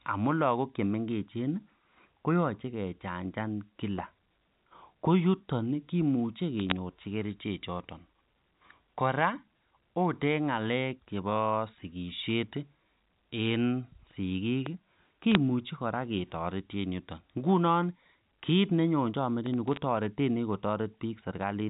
amu lakok koyachei kechanjan kenyorunen kericho chutok ako kora kotareti sikisiet ab